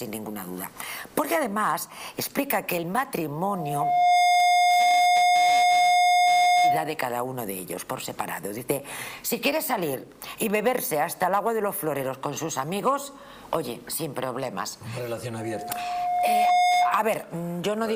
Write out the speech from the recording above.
sin ninguna duda. Porque además explica que el matrimonio se respetuaban la vida de cada uno de ellos por separado. Dice, si quiere salir y beberse hasta el agua de los floreros con sus amigos, oye, sin problemas. Relación abierta. Eh, a ver, yo no